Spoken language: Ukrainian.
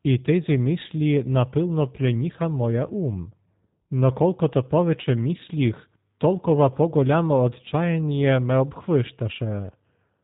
и тези мисли напълно плениха моя ум. Но колкото повече мислих – толкова по голямо отчаяние ме обхвышташе.